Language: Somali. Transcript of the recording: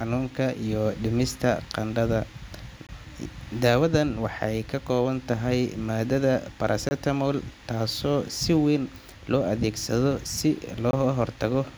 xanuunka iyo dhimista qandhada. Daawadan waxay ka kooban tahay maaddada paracetamol, taasoo si weyn loo adeegsado si looga hortago